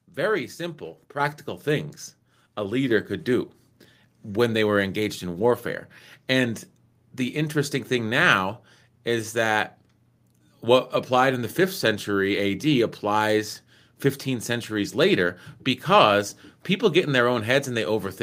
very simple, practical things a leader could do when they were engaged in warfare. And the interesting thing now is that what applied in the 5th century AD applies 15 centuries later because people get in their own heads and they overthink